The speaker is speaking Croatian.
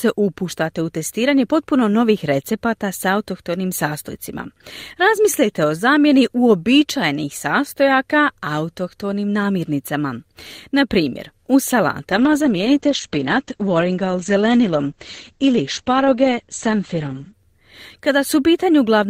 se upuštate u testiranje potpuno novih recepata s autohtonim sastojcima. Razmislite o zamjeni uobičajenih sastojaka autohtonim namirnicama. Na primjer, u salatama zamijenite špinat Waringal zelenilom ili šparoge samfirom. Kada su u pitanju glavna